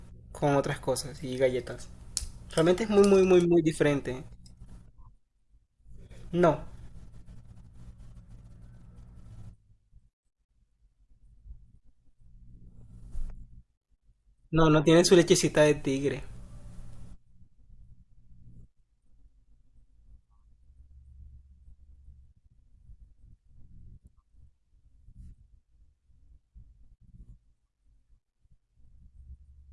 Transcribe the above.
con otras cosas y galletas. Realmente es muy, muy, muy, muy diferente. No, no, no tiene su lechecita de tigre.